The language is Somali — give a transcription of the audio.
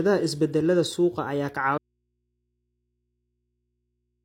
fiirsashada isbeddellada suuqa ayaa kaa caawin